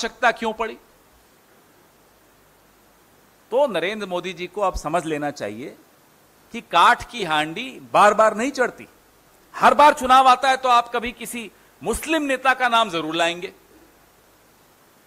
आवश्यकता क्यों पड़ी तो नरेंद्र मोदी जी को आप समझ लेना चाहिए कि काठ की हांडी बार बार नहीं चढ़ती हर बार चुनाव आता है तो आप कभी किसी मुस्लिम नेता का नाम जरूर लाएंगे